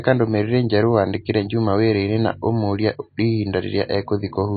ndũmĩrĩri njerũ wandĩkĩre Juma wĩra-inĩ na ũmũũria ihinda rĩrĩa ekũthĩĩ